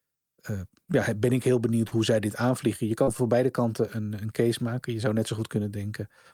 eh, ja, ben ik heel benieuwd hoe zij dit aanvliegen. Je kan voor beide kanten een, een case maken. Je zou net zo goed kunnen denken: